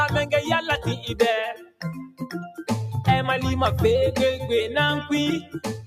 xamenge yàlla ti ibe e malima fegegbe nankui